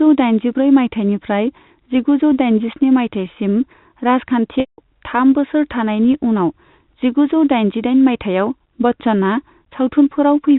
दाइनजिब्रै माइथायनिफ्राय जिगुजौ दाइजिस्नि माइथायसिम राजखान्थियाव थाम बोसोर थानायनि उनाव जिगुजौ दाइनजिदाइन माइथायाव बच्चनआ सावथुनफोराव